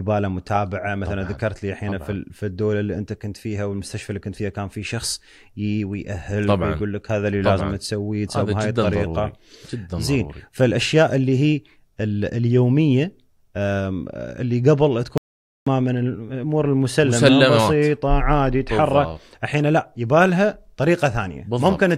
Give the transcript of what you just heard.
يباله متابعه مثلا طبعاً. ذكرت لي الحين في في الدوله اللي انت كنت فيها والمستشفى اللي كنت فيها كان في شخص يي ويأهل طبعاً. ويقول لك هذا اللي طبعاً. لازم تسويه تسوي هذه الطريقه ضروري. جدا زين ضروري. فالاشياء اللي هي اليوميه اللي قبل تكون ما من الامور المسلمه مسلمات. بسيطه عادي يتحرك الحين لا يبالها طريقه ثانيه بالضبط. ممكن